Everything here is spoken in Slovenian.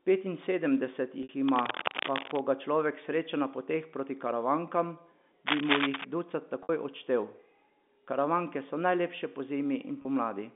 Petinsedemdeset jih ima, pa ko ga človek sreča na poteh proti Karavankam, bi mu jih ducat takoj odštel: 'Karavanke so najlepše pozimi in pomladi.